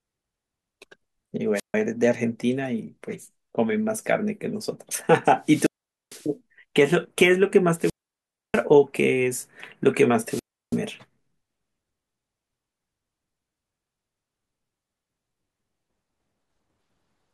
Y bueno, eres de Argentina y pues comen más carne que nosotros. ¿Qué es lo, qué es lo que más o qué es lo que más comer?